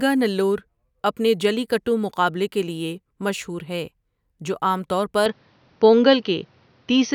النگنالور اپنے جلی کٹو مقابلے کے لیے مشہور ہے جو عام طور پر پونگل کے تیسرے